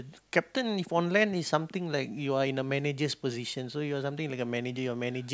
captain if on land is something like you are in the manager's position so you are something like the manager you are managing